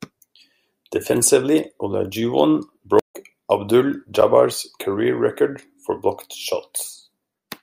Defensively Olajuwon broke Abdul-Jabbar's career record for blocked shots.